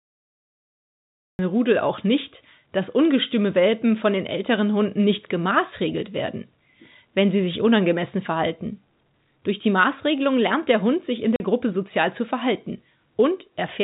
Rudel auch nicht, dass ungestüme Welpen von den älteren Hunden nicht gemaßregelt werden, wenn sie sich unangemessen verhalten. Durch die Maßregelung lernt der Hund, sich in der Gruppe sozial zu verhalten und